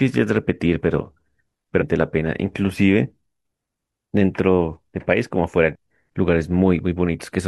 difíciles de repetir, pero, pero totalmente la pena, inclusive dentro del país como fuera lugares muy, muy bonitos que